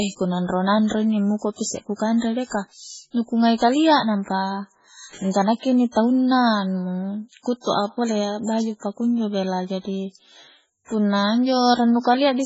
eih ku nanro-nanro inni mukopi isse ku kanrei deh ka nu ku ngai kalia mingka nakke inni taunna nu kuttu a pole a'baju pakunjo bela jadi punna injo rannu kalia